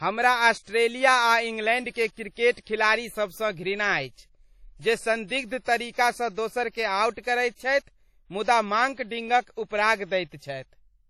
हमरा ऑस्ट्रेलिया आ इंगलैण्डके क्रिकेट खिलाड़ीसभसँ घृणा अछि जे सन्दिग्ध तरीकासँ दोसरकेँ आउट करैत छथि मुदा मांकडिंगक उपराग दैत छथि।